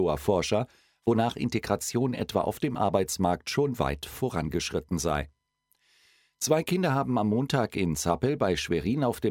Forscher, wonach Integration etwa auf dem Arbeitsmarkt schon weit vorangeschritten sei. Zwei Kinder haben am Montag in Zappel bei Schwerin auf dem